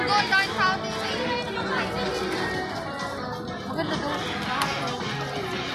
oh. go downtown, maganda doon.